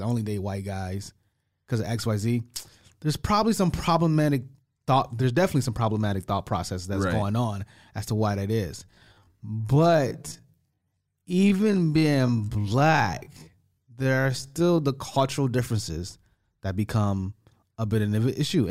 only date white guys because of XYZ, there's probably some problematic thought there's definitely some problematic thought process that's right. going on as to why that is. But even being black, there are still the cultural differences that become a bit of an issue.